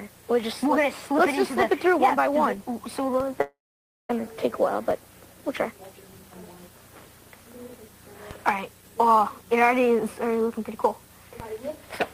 We're just. We're gonna slip let's it just slip the, it through yeah, one by one. The, so we'll go like gonna take a while, but we'll try. All right. Oh, it already is already looking pretty cool.